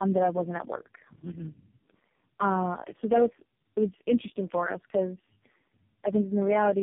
um, that I wasn't at work? Mm-hmm. Uh, so that was, it was interesting for us because I think in the reality